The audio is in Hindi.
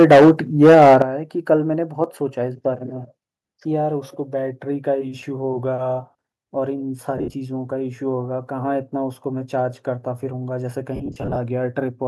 डाउट ये आ रहा है कि कल मैंने बहुत सोचा इस बारे में कि यार उसको बैटरी का इश्यू होगा और इन सारी चीज़ों का इश्यू होगा कहाँ इतना उसको मैं चार्ज करता फिरूंगा जैसे कहीं चला गया ट्रिप